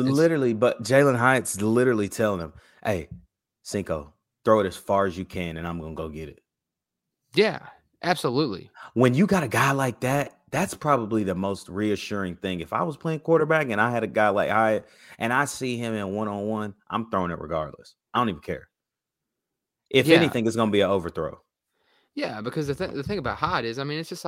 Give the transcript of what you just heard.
literally, but Jalen Hyatt's literally telling him, hey, Cinco, throw it as far as you can, and I'm going to go get it. Yeah, absolutely. When you got a guy like that that's probably the most reassuring thing. If I was playing quarterback and I had a guy like I and I see him in one on one, I'm throwing it regardless. I don't even care. If yeah. anything, it's going to be an overthrow. Yeah, because the, th- the thing about Hyatt is, I mean, it's just